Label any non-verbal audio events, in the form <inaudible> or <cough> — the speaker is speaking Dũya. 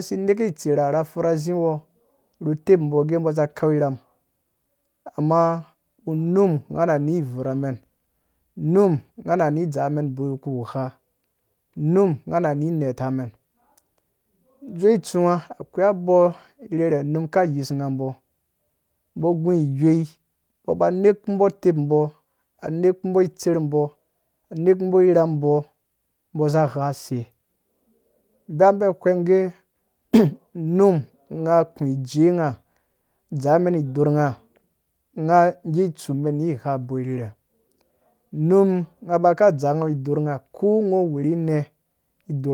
asi neke tsira ra zi bɔ ru teupu bɔ bvira zi kau rham amma unum nga na ni vara men unum nga na ni dzaa men bɔi ku gha unum nga ni neta men izuwe tsuwa ko bi rherhe unum ka yi su nya bɔ bɔ gũ wei bɔ ba neku bɔ teupu bɔ, a neku bɔ tser bɔ neku bɔ rham bɔ, bɔ zi gha use ba hwe ge u <noise> unum nga nga ge tsu men ni ngha ba ka dzaa ngha idorko ngo wurine iorha